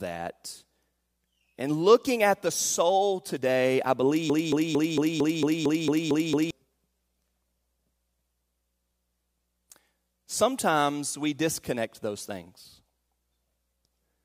that. And looking at the soul today, I believe, Sometimes we disconnect those things.